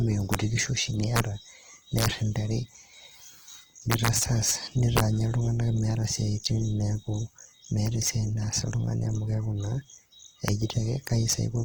olameyu inkishu oshi niyata, neer intare, nitasas, nitaa iltung'anak metaa meeta isiaitin nilau